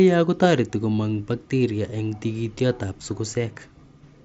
peya kotareti komang' bakteria eng tigityotap sugusek.